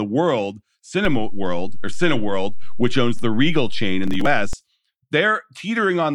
the world, Cinema World or Cineworld, which owns the Regal chain in the U.S., they're teetering on